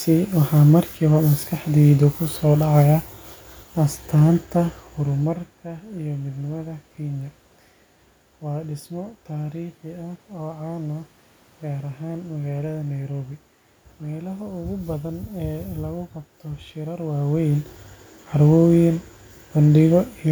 waxa markiiba maskaxdayda ku soo dhacaya astaanta horumarka iyo midnimada Kenya. Waa dhismo taariikhi ah oo caan ah, gaar ahaan magaalada Nairobi, meelaha ugu badan ee lagu qabto shirar waaweyn, carwooyin, bandhigyo iyo